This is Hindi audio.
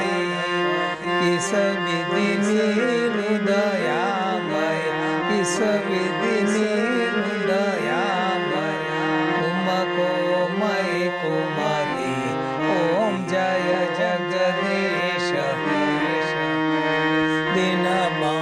प्राणपति किस विधि मिलु दयामय किस विधि मिलु दयामय तुम को मय कुमति ओम जय जगदेश